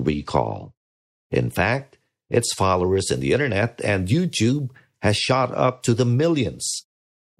recall. In fact, its followers in the internet and YouTube has shot up to the millions.